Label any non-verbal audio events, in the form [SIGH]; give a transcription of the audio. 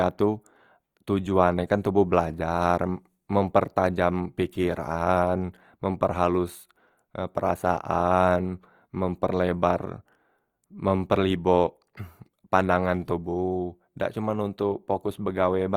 tu tojoan e kan toboh belajar, mem mempertajam pikiran, memperhalus perasaan, memperlebar memperlibo [NOISE] pandangan toboh dak cuman ontok pokus begawe